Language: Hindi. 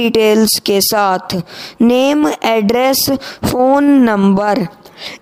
डिटेल्स के साथ नेम एड्रेस फ़ोन नंबर